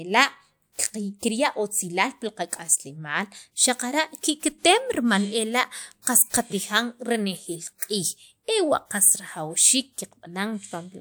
kela' kirya' otzilaal pil qak'aslemaal xaqara' kikitemaal rima ela' qas qatijan renejeel q'iij ewa' qas rajawxiik qab'anan pil